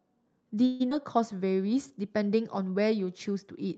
dinner cost varies depending on where you choose to eat